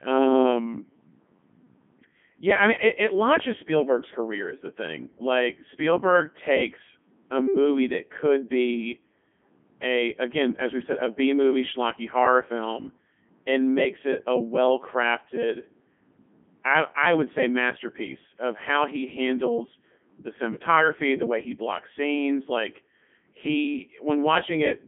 Um, yeah, I mean, it, it launches Spielberg's career is the thing. Like Spielberg takes a movie that could be a again, as we said, a B movie schlocky horror film and makes it a well crafted, I, I would say, masterpiece of how he handles the cinematography, the way he blocks scenes. Like, he, when watching it